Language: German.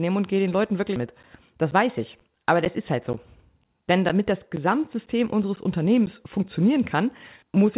und gehe den Leuten wirklich Das weiß ich. Aber das ist halt so. Denn damit das Gesamtsystem unseres Unternehmens funktionieren kann, muss